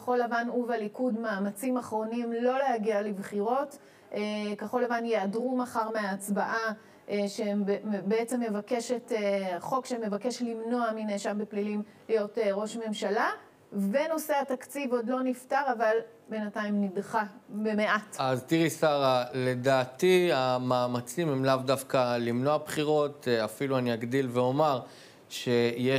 לבן ובליכוד, מאמצים אחרונים לא להגיע לבחירות. כחול לבן ייעדרו מחר מההצבעה. אה, שבעצם מבקשת, אה, חוק שמבקש למנוע מנאשם בפלילים להיות אה, ראש ממשלה, ונושא התקציב עוד לא נפתר, אבל בינתיים נדחה במעט. אז תראי, שרה, לדעתי המאמצים הם לאו דווקא למנוע בחירות, אפילו אני אגדיל ואומר שיש